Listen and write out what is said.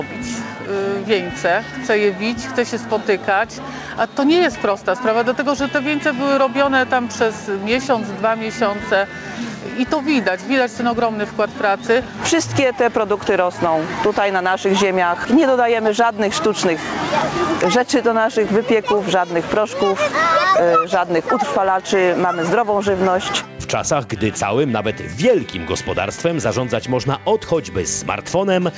Y, wieńce, chce je widzieć, chce się spotykać, a to nie jest prosta sprawa, dlatego że te wieńce były robione tam przez miesiąc, dwa miesiące i to widać, widać ten ogromny wkład pracy. Wszystkie te produkty rosną tutaj na naszych ziemiach. Nie dodajemy żadnych sztucznych rzeczy do naszych wypieków, żadnych proszków, y, żadnych utrwalaczy, mamy zdrową żywność czasach, gdy całym, nawet wielkim gospodarstwem zarządzać można od choćby smartfonem,